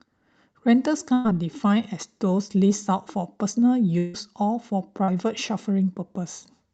rentals cars are defined as those leased out for personal use or for private chauffeuring purposes